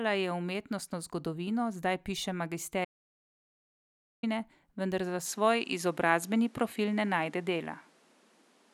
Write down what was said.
je umetnostno zgodovino, zdaj piše magisterij dediščine, vendar za svoj izobrazbeni profil ne najde dela.